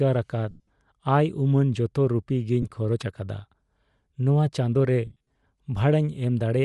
ᱟᱠᱟᱫ ᱟᱭ ᱩᱢᱟᱹᱱ ᱡᱚᱛᱚ ᱨᱩᱯᱤ ᱜᱮᱧ ᱠᱷᱚᱨᱚᱪ ᱟᱠᱟᱫᱟ ᱾ ᱱᱚᱣᱟ ᱪᱟᱸᱫᱚ ᱨᱮ ᱵᱷᱟᱲᱟᱧ ᱮᱢ ᱫᱟᱲᱮᱭᱟᱜᱼᱟ